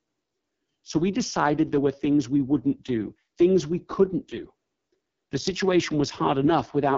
So we decided there were things we wouldn't do, things we couldn't do. The situation was hard enough without